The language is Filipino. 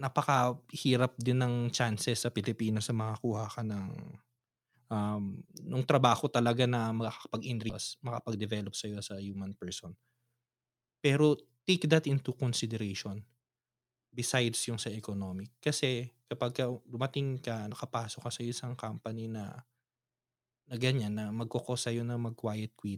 napakahirap din ng chances sa Pilipinas sa makakuha ka ng um, nung trabaho talaga na makakapag-enrich as makapag-develop sa'yo as a human person. Pero take that into consideration besides yung sa economic. Kasi kapag dumating ka, nakapasok ka sa isang company na na ganyan, na magkoko sa'yo na mag-quiet